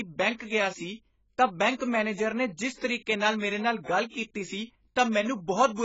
bank ਗਿਆ ਸੀ ਤਾਂ ਬੈਂਕ ਮੈਨੇਜਰ ਨੇ ਜਿਸ ਤਰੀਕੇ ਮੇਰੇ ਨਾਲ ਗੱਲ ਕੀਤੀ ਸੀ ਤਾਂ ਮੈਨੂੰ ਬਹੁਤ